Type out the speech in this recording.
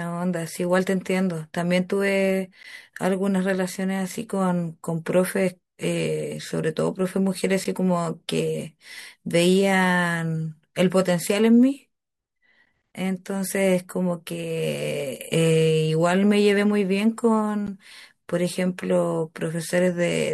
onda, sí, igual te entiendo. También tuve algunas relaciones así con, con profes, eh, sobre todo profes mujeres, así como que veían el potencial en mí. Entonces, como que eh, igual me llevé muy bien con, por ejemplo, profesores de,